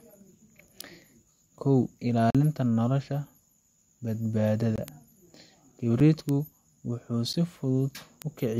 Ilaalinta Nolosha iyo Badbaadada Kibritku waxuu si fudud u